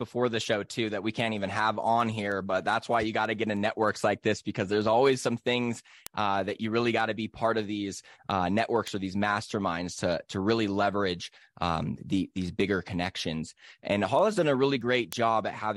before the show too that we can't even have on here, but that's why you got to get in networks like this because there's always some things uh, that you really got to be part of these uh, networks or these masterminds to to really leverage um, the, these bigger connections. And Hala has done a really great job at having